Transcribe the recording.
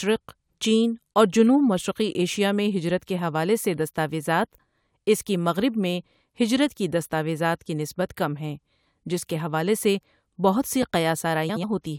مشرق، چین اور جنوب مشرقی ایشیا، میں ہجرت کے حوالے سے دستاویزات، اس کی مغرب میں ہجرت کی دستاویزات، کی نسبت کم ہیں جس کے حوالے سے بہت سی قیاس آرائیاں ہوتی